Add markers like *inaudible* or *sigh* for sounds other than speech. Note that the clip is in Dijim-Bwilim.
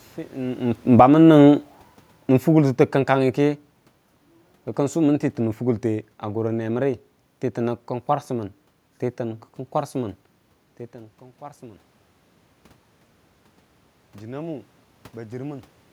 fəni *hesitation* n'bamən nən fugultəttə kəng kangngikə kən sʊ mən tətən fugulte gurə nemərəə ntəuən kə kən kwarsəmən tətən kə kən kwarsəmən jənna mu ba jərmən